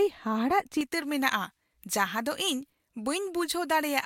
ᱦᱟᱦᱟᱲᱟᱜ ᱪᱤᱛᱟᱹᱨ ᱢᱮᱱᱟᱜᱼᱟ ᱡᱟᱦᱟᱸ ᱫᱚ ᱤᱧ ᱵᱟᱹᱧ ᱵᱩᱡᱷᱟᱹᱣ ᱫᱟᱲᱮᱭᱟᱜᱼᱟ